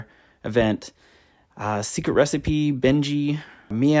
event. Uh, Secret Recipe, Benji,